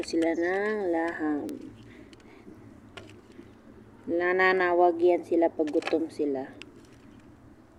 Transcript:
sila ng laham. Nananawag yan sila pag gutom sila.